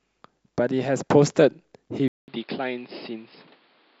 but it has posted heavy declines since